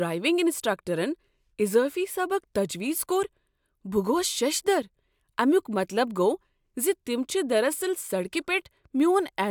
Driving انسٹرکٹرن اضٲفی سبق تجویز کوٚر بہٕ گوس ششدر۔ امیک مطلب گوٚو زِ تم چھ دراصل سڑکہ پیٹھ میون